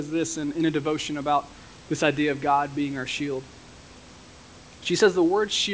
this in, in a devotion about this idea of God being our shield. She says the word